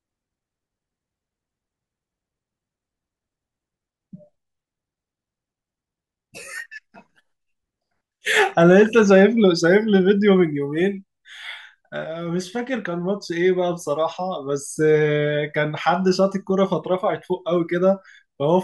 انا لسه شايف له شايف له فيديو من يومين آه، مش فاكر كان ماتش ايه بقى بصراحة بس آه، كان حد شاط الكرة فاترفعت فوق قوي كده فهو